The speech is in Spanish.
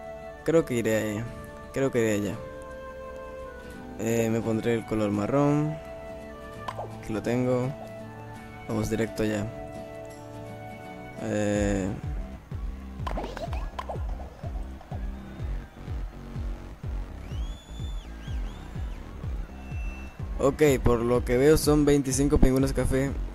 Creo que iré allá. Creo que iré allá. Eh, me pondré el color marrón. Aquí lo tengo. Vamos directo ya. Eh, ok, por lo que veo son 25 pingüinos café